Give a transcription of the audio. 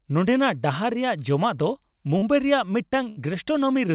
ᱱᱚᱸᱰᱮᱱᱟᱜ ᱰᱟᱦᱟᱨ ᱨᱮᱭᱟᱜ ᱡᱚᱢᱟᱜ ᱫᱚ ᱢᱩᱢᱵᱟᱭ ᱨᱮᱭᱟᱜ ᱢᱤᱫᱴᱟᱝ ᱜᱮᱹᱥᱴᱨᱳᱱᱚᱢᱤ